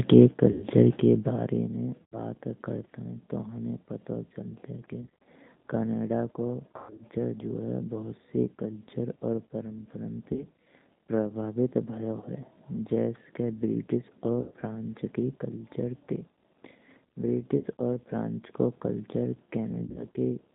के कल्चर का बारे में बात करताये तो हमे पटो चलतिये के कैनडा को कल्चर जो है बहुत से कल्चर और परंपरान ते प्रभावित भयो है। जैस के ब्रिटिश और फ्रेंच के कल्चर ते ब्रिटिश और फ्रेंच को कल्चर कनाडा के